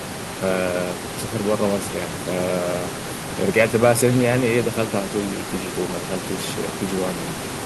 فكنت مسافر بره مصر يعني ف رجعت بقى سن يعني ايه دخلت على طول كي جي 2 ما دخلتش كي جي 1 يعني